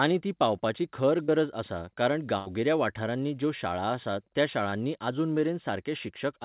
आनी ती पावपाची खर गरज आसा कारण गांवगिऱ्या वाठारांनी ज्यो शाळा आसात त्या शाळांनी आजून मेरेन सारके शिक्षक